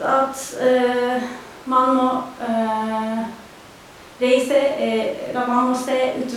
at man må reise, da man må se utenfor